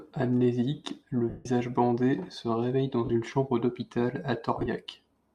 amnésique, le visage bandé, se réveille dans une chambre d'hôpital à Thoriac.